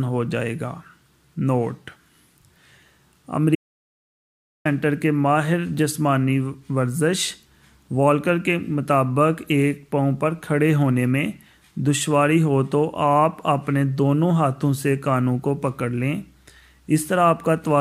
ہو جائے گا نوٹ امریکہ سینٹر کے ماہر جسمانی ورزش والکر کے مطابق ایک پاؤں پر کھڑے ہونے میں دشواری ہو تو آپ اپنے دونوں ہاتھوں سے کانوں کو پکڑ لیں اس طرح آپ کا